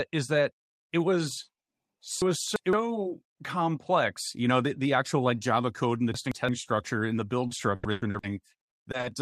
is that it was it was so complex, you know, the, the actual like Java code and the testing structure and the build structure and everything that